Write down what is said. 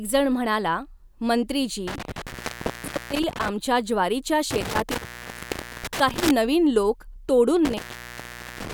एकजण म्हणाला मंत्रीजी, आमच्या ज्वारीच्या नवीन लोक तोडून